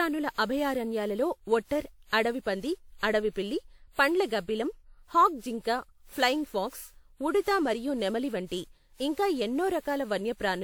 అభయారణ్యాలలో otter, అడవి పంది, అడవిపిల్లి, పండ్ల గబ్బిలం, హాగ్ జింక, ఫ్లయింగ్ ఫాక్స్, ఉడుత మరియు నెమలి వంటి ఇంకా ఎన్నో రకాల వన్యప్రాణులు